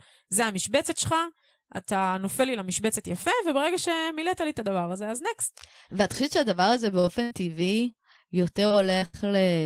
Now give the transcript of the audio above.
זה המשבצת שלך, אתה נופל לי למשבצת יפה, וברגע שמילאת לי את הדבר הזה, אז נקסט. ואת חושבת שהדבר הזה באופן טבעי יותר הולך